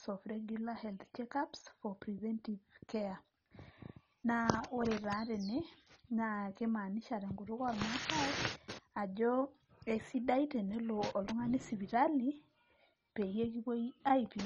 of regular health check ups for preventive care. Naa ore taa tene kimaanisha tenkutuk ormaasae ajo kesidai tenelo oltungani sipitali peyie kipuoi aipim